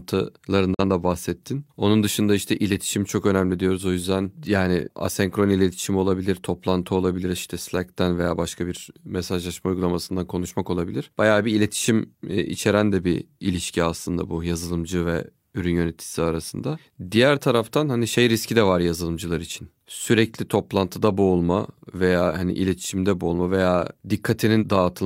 toplantılarından da bahsettin. Onun dışında işte iletişim çok önemli diyoruz. O yüzden yani asenkron iletişim olabilir, toplantı olabilir. işte Slack'ten veya başka bir mesajlaşma uygulamasından konuşmak olabilir. Bayağı bir iletişim e, içeren de bir ilişki aslında bu yazılımcı ve ürün yöneticisi arasında. Diğer taraftan hani şey riski de var yazılımcılar için. Sürekli toplantıda boğulma veya hani iletişimde boğulma veya dikkatinin